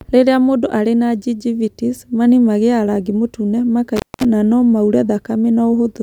rĩrĩa mũndũ arĩ na gingivitis, mani magĩaga rangi mũtune, makaimba na no maure thakame na ũhũthũ.